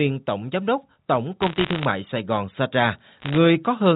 nguyên tổng giám đốc Tổng công ty thương mại Sài Gòn Satra, người có hơn